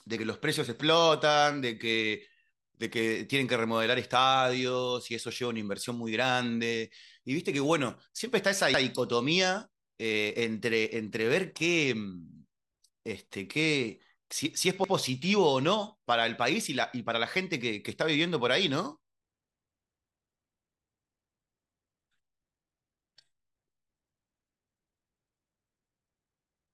de que los precios explotan, de que, de que tienen que remodelar estadios y eso lleva una inversión muy grande. Y viste que, bueno, siempre está esa dicotomía eh, entre, entre ver qué, este, qué, si, si, es positivo o no para el país y, la, y para la gente que, que está viviendo por ahí, ¿no?